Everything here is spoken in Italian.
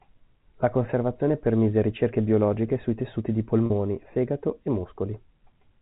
La conservazione permise ricerche biologiche sui tessuti di polmoni, fegato e muscoli.